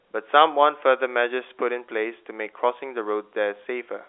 but some want further measures put in place to make crossing the road there safer